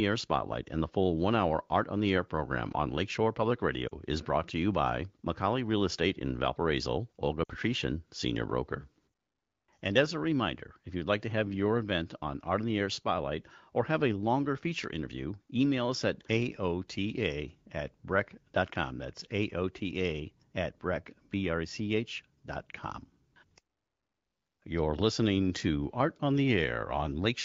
Air Spotlight and the full one hour Art on the Air program on Lakeshore Public Radio is brought to you by McColly Real Estate in Valparaiso, Olga Patrician, Senior Broker. And as a reminder, if you'd like to have your event on Art in the Air Spotlight or have a longer feature interview, email us at aota at brech.com. That's aota at brech, B-R-E-C-H dot com. You're listening to Art on the Air on